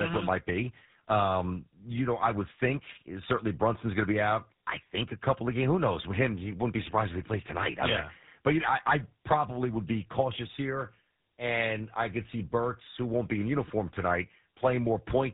whatever mm-hmm. it might be. Um, you know, I would think certainly Brunson's going to be out. I think a couple of games. Who knows? Him, he wouldn't be surprised if he plays tonight. I yeah. mean, but you know, I, I probably would be cautious here, and I could see Burks, who won't be in uniform tonight, playing more point